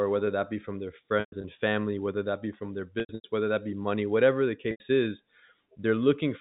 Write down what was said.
whether that be from their friends and family, whether that be from their business, whether that be money, whatever the case is, they're looking